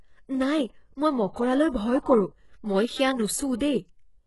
নাই! মই মকৰালৈ ভয় কৰোঁ। মই সেয়া নুচুওঁ দেই।